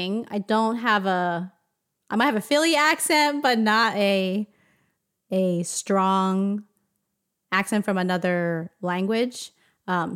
I don't have a I might have a Philly accent, but not a a strong accent from another language. Um,